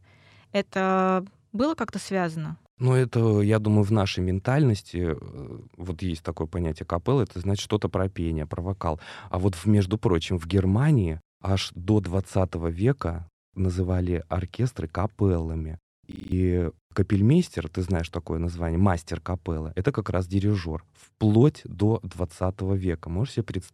Это было как-то связано? Ну, это, я думаю, в нашей ментальности э, вот есть такое понятие капелла, это значит что-то про пение, про вокал. А вот, между прочим, в Германии аж до 20 века называли оркестры капеллами. И капельмейстер, ты знаешь такое название, мастер капелла, это как раз дирижер вплоть до 20 века. Можешь себе